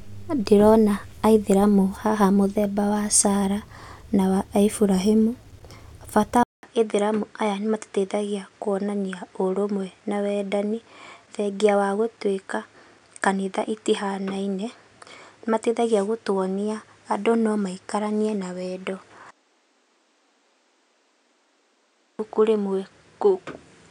Ndĩrona Aithĩramu haha mũthemba wa Sarah na wa Ibrahĩmu. Bata wa Ithĩramu aya nĩmatũteithagia kuonania ũrũmwe na wendani, thengia wa gũtuĩka kanitha itihanaine, nĩmateithagia gũtuonia andũ no maikaranie na wendo,, ibuku rĩmwe